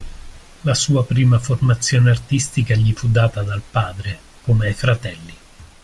La sua prima formazione artistica gli fu data dal padre, come ai fratelli.